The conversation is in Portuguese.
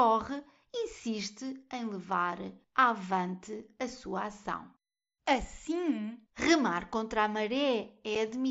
corre, insiste em levar avante a sua ação. Assim, remar contra a maré é